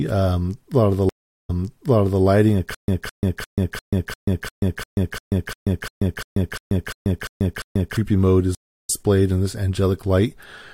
Um, a lot of the lighting and creepy mode is displayed in this angelic light,